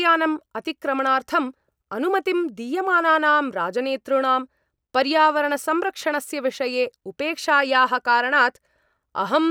अतिक्रमणार्थम् अनुमतिं दीयमानानां राजनेतॄणाम् पर्यावरणसंरक्षणस्य विषये उपेक्षायाः कारणात् अहं